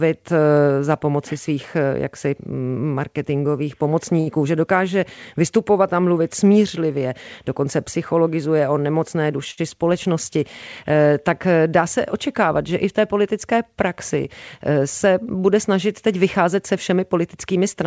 mluvit za pomoci svých jaksi mm, marketingových pomocníků, že dokáže vystupovat a mluvit smířlivě, dokonce psychologizuje o nemocné duši společnosti, tak dá se očekávat, že i v té politické praxi se bude snažit teď vycházet se všemi politickými